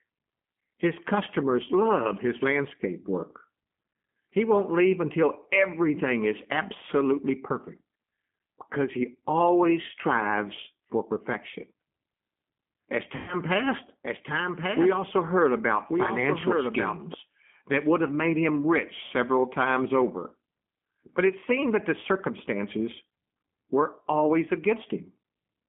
His customers love his landscape work. He won't leave until everything is absolutely perfect because he always strives for perfection. As time passed, we also heard about financial schemes that would have made him rich several times over. But it seemed that the circumstances were always against him